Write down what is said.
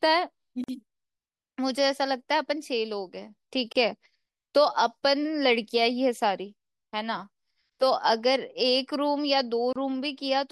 है मुझे ऐसा लगता है अपन छह लोग हैं ठीक है तो अपन लड़कियां ही है सारी है ना तो अगर एक रूम या दो रूम भी किया तो